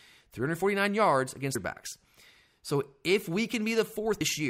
349 yards against Razorbacks. So if we can be the fourth this